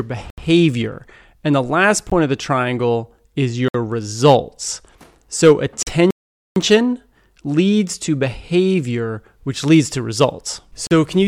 behavior. And the last point of the triangle is your results. So attention leads to behavior, which leads to results. So, can you